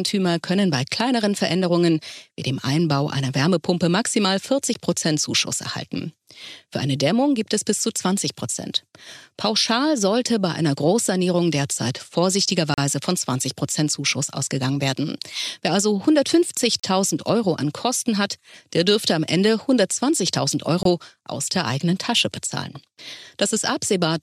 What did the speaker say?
können bei kleineren Veränderungen wie dem Einbau einer Wärmepumpe maximal 40 Prozent Zuschuss erhalten. Für eine Dämmung gibt es bis zu 20 Prozent. Pauschal sollte bei einer Großsanierung derzeit vorsichtigerweise von 20 Prozent Zuschuss ausgegangen werden. Wer also 150.000 Euro an Kosten hat, der dürfte am Ende 120.000 Euro aus der eigenen Tasche bezahlen. Dass es absehbar